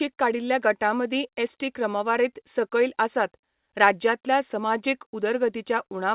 काडिल्ल्या गटां मदीं एसटी क्रमवारींत सकयल आसात, राज्यांतल्या समाजीक उदरगतीच्या